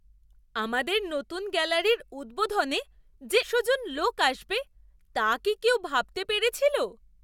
আমাদের নতুন গ্যালারির উদ্বোধনে যে একশো জন লোক আসবে তা কি কেউ ভাবতে পেরেছিল?